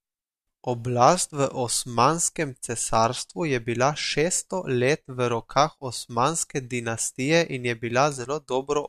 Oblast v Osmanskem cesarstvu je bila šeststo let v rokah osmanske dinastije in je bila zelo dobro